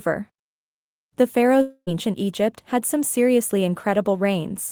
over. The pharaohs ancient Egypt had some seriously incredible reigns.